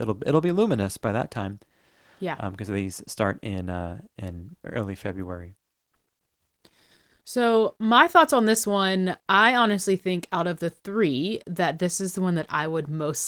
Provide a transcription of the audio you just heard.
It'll it'll be luminous by that time. Yeah. Because um, these start in uh, in early February. So my thoughts on this one, I honestly think out of the three that this is the one that I would most